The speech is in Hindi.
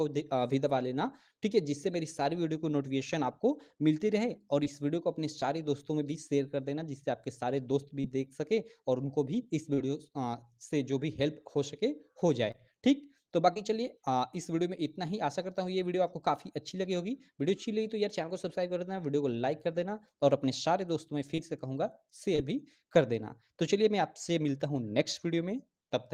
को भी दबा लेना ठीक है जिससे मेरी सारी वीडियो को नोटिफिकेशन आपको मिलती रहे और इस वीडियो को अपने सारे दोस्तों में भी शेयर कर देना जिससे आपके सारे दोस्त भी देख सके और उनको भी इस वीडियो से जो भी हेल्प हो सके हो जाए ठीक तो बाकी चलिए इस वीडियो में इतना ही आशा करता हूँ ये वीडियो आपको काफ़ी अच्छी लगी होगी वीडियो अच्छी लगी तो यार चैनल को सब्सक्राइब कर देना वीडियो को लाइक कर देना और अपने सारे दोस्तों में फिर से कहूँगा शेयर भी कर देना तो चलिए मैं आपसे मिलता हूँ नेक्स्ट वीडियो में तब